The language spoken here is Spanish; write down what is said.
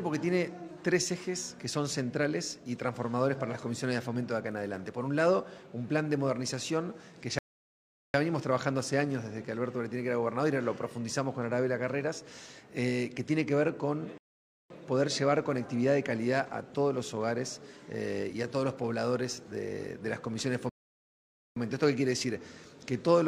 porque tiene tres ejes que son centrales y transformadores para las comisiones de fomento de acá en adelante. Por un lado, un plan de modernización que ya venimos trabajando hace años desde que Alberto Bertini era gobernador y lo profundizamos con Arabela Carreras, eh, que tiene que ver con poder llevar conectividad de calidad a todos los hogares eh, y a todos los pobladores de, de las comisiones de fomento. ¿Esto qué quiere decir? que todos